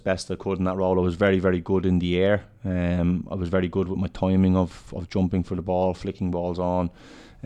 best I could in that role. I was very, very good in the air. Um, I was very good with my timing of, of jumping for the ball, flicking balls on,